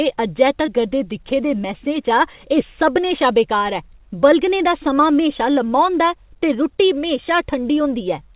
अज्जै तगर दे दिक्खे दे मैस्सें चा एह् सभनें शा बेकार ऐ । बलगने दा समां म्हेशा लम्मा होंदा ऐ ते रुट्टी म्हेशा ठंडी होंदी ऐ।